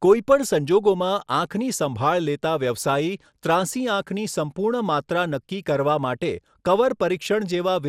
કોઈ પણ સંજોગોમાં, આંખની સંભાળ લેતાં વ્યવસાયી ત્રાંસી આંખની સંપૂર્ણ માત્રા નક્કી કરવા માટે કવર પરીક્ષણ જેવા